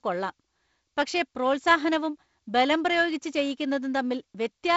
കൊള്ളാം. പക്ഷെ പ്രോത്സാഹനവും, ബലം പ്രയോഗിച്ച് ചെയ്യിക്കുന്നതും തമ്മിൽ